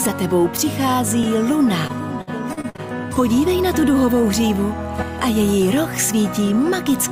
za tebou přichází Luna. Podívej na tu duhovou hřívu a její roh svítí magickými